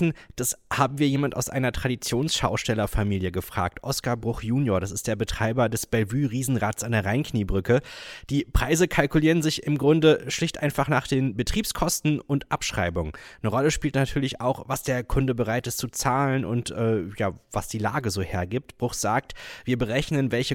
das haben wir jemand aus einer Traditionsschaustellerfamilie gefragt. Oskar Bruch Junior, das ist der Betreiber des Bellevue Riesenrads an der Rheinkniebrücke. Die Preise kalkulieren sich im Grunde schlicht einfach nach den Betriebskosten und Abschreibungen. Eine Rolle spielt natürlich auch, was der Kunde bereit ist zu zahlen und äh, ja, was die Lage so hergibt. Bruch sagt, wir berechnen, welche